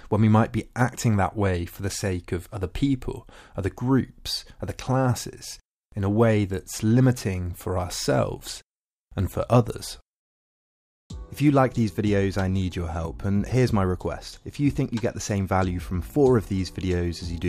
when we might be acting that way for the sake of other people, other groups, other classes, in a way that's limiting for ourselves and for others. If you like these videos, I need your help, and here's my request. If you think you get the same value from four of these videos as you do